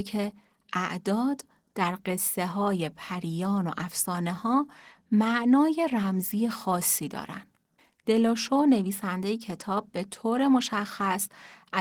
که اعداد در قصه های پریان و افسانه ها معنای رمزی خاصی دارند. دلاشو نویسنده کتاب به طور مشخص